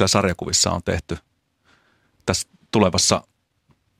sarjakuvissa on tehty tässä tulevassa